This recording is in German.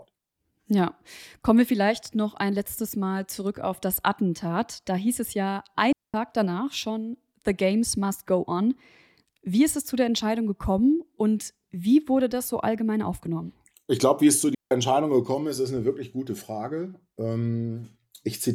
Ja, kommen wir vielleicht noch ein letztes Mal zurück auf das Attentat. Da hieß es ja einen Tag danach schon, The Games Must Go On. Wie ist es zu der Entscheidung gekommen und wie wurde das so allgemein aufgenommen? Ich glaube, wie es zu Entscheidung gekommen ist, ist eine wirklich gute Frage. Ähm, ich